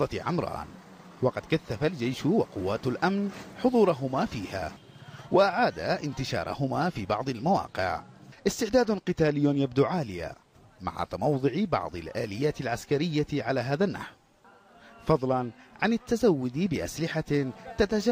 عمران وقد كثف الجيش وقوات الأمن حضورهما فيها وأعاد انتشارهما في بعض المواقع استعداد قتالي يبدو عاليا مع تموضع بعض الآليات العسكرية على هذا النحو فضلا عن التزود بأسلحة تتجاوز